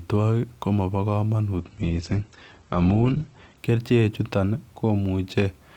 amitwagik komaba kamanut mising amun keljin kerchek chuton komuche